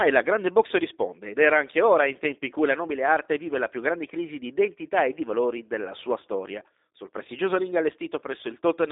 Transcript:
e la grande box risponde, ed era anche ora in tempi in cui la nobile arte vive la più grande crisi di identità e di valori della sua storia. Sul prestigioso ring allestito presso il Tottenham